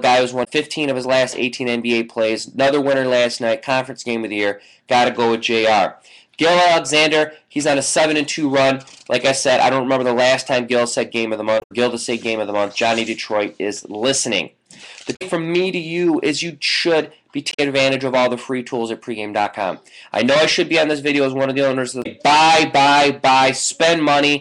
guy who's won 15 of his last 18 NBA plays, another winner last night, conference game of the year. Got to go with JR. Gil Alexander, he's on a 7 and 2 run. Like I said, I don't remember the last time Gil said game of the month, Gil to say game of the month, Johnny Detroit is listening. The from me to you is you should be advantage of all the free tools at pregame.com. I know I should be on this video as one of the owners of say buy, buy, buy, spend money,